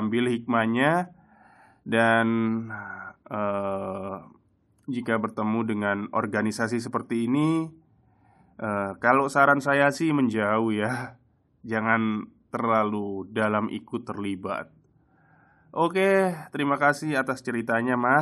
diambil hikmahnya dan uh, jika bertemu dengan organisasi seperti ini, uh, kalau saran saya sih menjauh ya, jangan terlalu dalam ikut terlibat. Oke, terima kasih atas ceritanya,